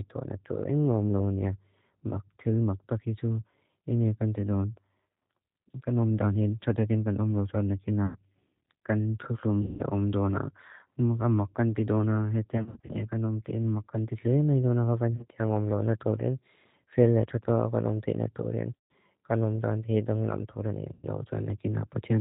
tuwa na turing om loo niya, maak tila maak taak hiso. Ini e kan tila om, kan om danin tataakin kan om loo saan na kina kan tusu om om doona. Maak kan tila doona, heti anga tina e kan om tia, maak kan tila e mai doona gawan heti anga om loo na turin. Fela tataak kan om tia na turin, kan om danin hei dang lam turini, loo saan na kina. Pa tian